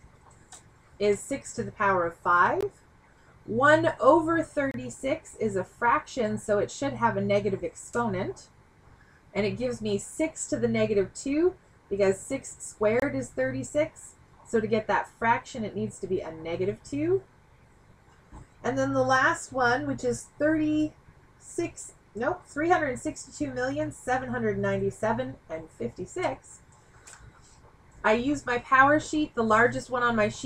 is 6 to the power of 5. 1 over 36 is a fraction, so it should have a negative exponent. And it gives me 6 to the negative 2 because 6 squared is 36. So to get that fraction, it needs to be a negative 2. And then the last one, which is 36 Nope, three hundred sixty-two million seven hundred ninety-seven and 56. I used my power sheet. The largest one on my sheet